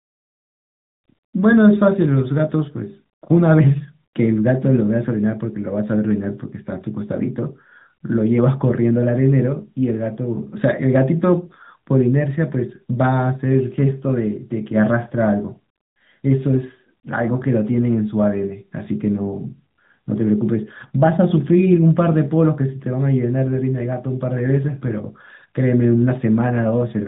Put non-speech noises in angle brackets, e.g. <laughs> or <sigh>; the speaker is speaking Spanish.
Bueno, es fácil, los gatos, pues una <laughs> vez que el gato lo veas orinar porque lo vas a ver orinar porque está a tu costadito, lo llevas corriendo al arenero y el gato, o sea, el gatito por inercia pues va a hacer el gesto de, de que arrastra algo. Eso es algo que lo tienen en su ADN, así que no, no te preocupes. Vas a sufrir un par de polos que se te van a llenar de orina de gato un par de veces, pero créeme, una semana o dos el